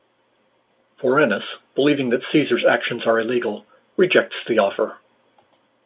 Vorenus, believing that Caesar's actions are illegal, rejects the offer.